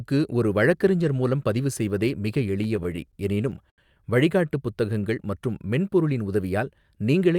ஒரு வழக்கறிஞர் மூலம் பதிவுசெய்வதே மிக எளிய வழி, எனினும் வழிகாட்டு புத்தகங்கள் மற்றும் மென்பொருளின் உதவியால் நீங்களே